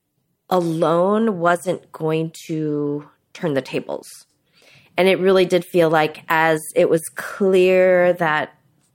alone wasn't going to turn the tables. And it really did feel like, as it was clear that